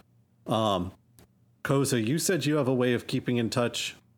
Um, Koza, you said you have a way of keeping in touch.